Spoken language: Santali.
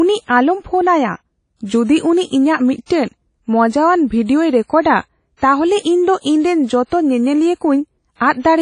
ᱩᱱᱤ ᱟᱞᱚᱢ ᱯᱷᱳᱱᱟᱭᱟ ᱾ ᱡᱩᱫᱤ ᱩᱱᱤ ᱤᱧᱟᱜ ᱢᱤᱫᱴᱟᱝ ᱢᱚᱡᱟᱣᱟᱱ ᱵᱷᱤᱰᱤᱭᱳᱭ ᱨᱮᱠᱚᱨᱰᱼᱟᱹ ᱛᱟᱦᱚᱞᱮ ᱤᱧ ᱫᱚ ᱤᱧᱨᱮᱱ ᱡᱚᱛᱚ ᱧᱮᱧᱮᱞᱤᱭᱟᱹ ᱠᱚᱧ ᱟᱫ